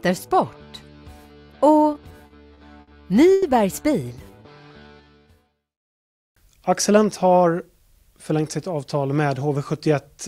Intersport och Nybergs bil. Accelent har förlängt sitt avtal med HV71